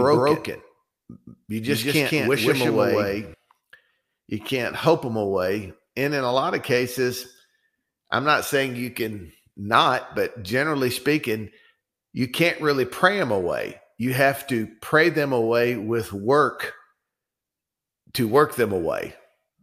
broken. You just can't wish them away. You can't hope them away. And in a lot of cases, I'm not saying you can not, but generally speaking, you can't really pray them away. You have to pray them away with work to work them away.